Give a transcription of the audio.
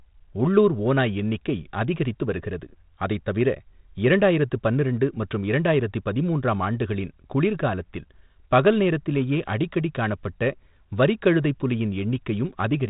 உள்ளூர் ஓநாய் எண்ணிக்கை அதிகரித்து வருகிறது, அதைத் தவிர இரண்டாயிரத்து பன்னிரெண்டு மற்றும் இரண்டாயிரத்து பதிமூன்றாம் ஆண்டுகளின் குளிர்காலத்தில் பகல் நேரத்திலேயே அடிக்கடி காணப்பட்ட வரிக் கழுதைப் புலியின் எண்ணிக்கையும் அதிகரித்து